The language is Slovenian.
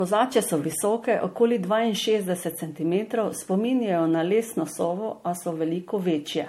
Kozače so visoke okoli dvainšestdeset centimetrov, spominjajo na lesno sovo, a so veliko večje.